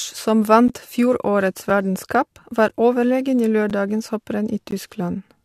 som vant fjorårets verdenscup, var overlegen i lørdagens hopprenn i Tyskland.